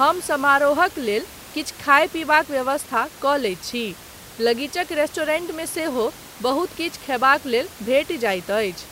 हम समारोहक लेल किछु खाय पीबाक व्यवस्था कऽ लैत छी, लगीचक रेस्टॉरेंट मे सेहो बहुत किछु खयबाक लेल भेटि जाइत अछि।